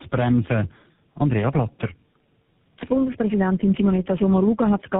bremsen will. Andrea Blatter. Die Bundespräsidentin Simonetta Sommaruga hat